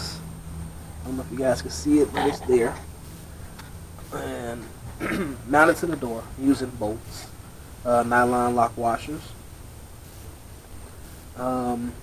is. I don't know if you guys can see it, but it's there. And mounted to the door using bolts, uh, nylon lock washers. Um,